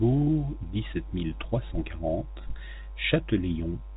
Strasbourg, dix-sept mille trois cent quarante Châtelaillon-Plage